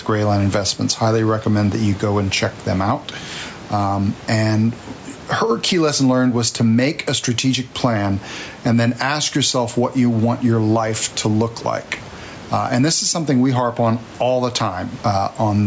Gray Line Investments. Highly recommend that you go and check them out. Um, and her key lesson learned was to make a strategic plan and then ask yourself what you want your life to look like. Uh, and this is something we harp on all the time uh, on